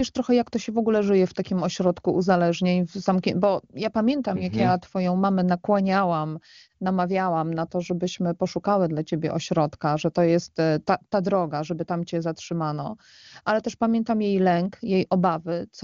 trochę, jak to się w ogóle żyje w takim ośrodku uzależnień, w zamknię... bo ja pamiętam, mhm. jak ja mhm. twoją mamę nakłaniałam, namawiałam na to, żebyśmy poszukały dla ciebie ośrodka, że to jest e, ta, ta droga, żeby tam cię zatrzymano. Ale też pamiętam jej lęk, jej obawy, co